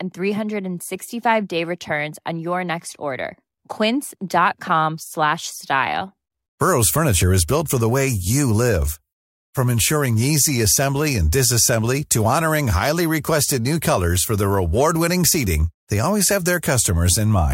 and 365 day returns on your next order. Quince.com slash style. Burrow's furniture is built for the way you live. From ensuring easy assembly and disassembly to honoring highly requested new colors for their award winning seating, they always have their customers in mind.